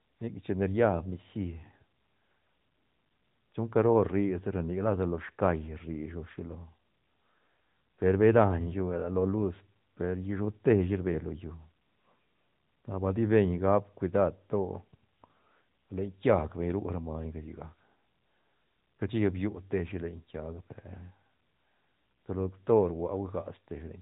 nic chine riad nicií chun caro ri sa ra nic lasa lo scai rrishi o shilo per be dañshi huila lo luz per ishuteshi rbe lo llú na bal ti beñ gap cuidad to len kia beñ ru ra maiñga sigac cashi ba biu teshi len kiaga per ta lo doctor huaá guigas teshi len